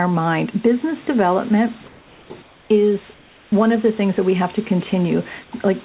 our mind. Business development is one of the things that we have to continue like